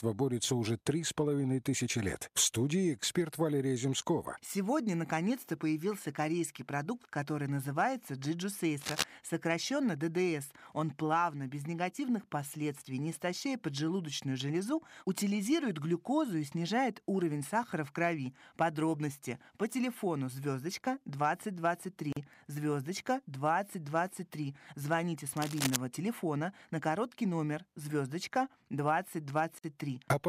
борется уже три с половиной тысячи лет. В студии эксперт Валерия Земского. Сегодня, наконец-то, появился корейский продукт, который называется Джиджу Сейса, сокращенно ДДС. Он плавно, без негативных последствий, не истощая поджелудочную железу, утилизирует глюкозу и снижает уровень сахара в крови. Подробности по телефону звездочка 2023, звездочка 2023 Звоните с мобильного телефона на короткий номер звездочка 2023. А